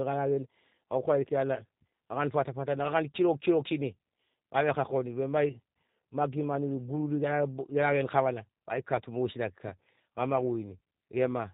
garageni gagani fatafatani gagani kirokikirokini gave kakoni be mai manuri gururi gerageni kavana be gai kika to mogesina kika gamagurini gema